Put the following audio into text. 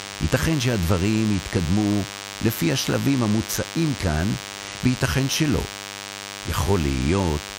ייתכן שהדברים יתקדמו לפי השלבים המוצעים כאן, וייתכן שלא. יכול להיות